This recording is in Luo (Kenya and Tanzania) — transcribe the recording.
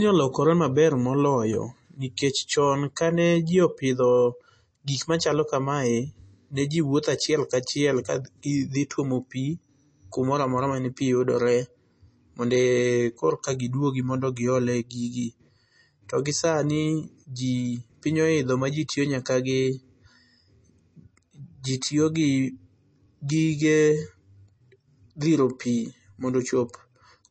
olokore maber moloyo nikech chon kane jii opidho gik machalo kamae ne jii wuotho achiel kachiel kadhi tuomo pii kumoro amora mane pii yudore mondo korka giduogi mondo giol e gigi, togi sani piny oidho maji tiyo nyaka gi, jii tiyo gi gige dhiro pii mondo ochop